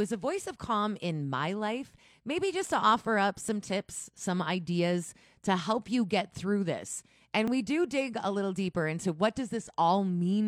is a voice of calm in my life, maybe just to offer up some tips, some ideas to help you get through this and we do dig a little deeper into what does this all mean